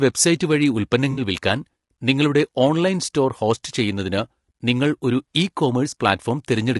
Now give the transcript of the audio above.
website വഴി ഉൽപ്പന്നങ്ങൾ വിൽക്കാൻ, നിങ്ങളുടെ ഓൺലൈൻ സ്റ്റോർ ഹോസ്റ്റുചെയ്യുന്നതിന് നിങ്ങൾ ഒരു ഇ കൊമേഴ്സ് പ്ലാറ്റ്ഫോം